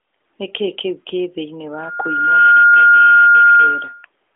"Ni kĩĩ kĩu kĩ thĩini wa kũimwa marathathi ma gũcera ?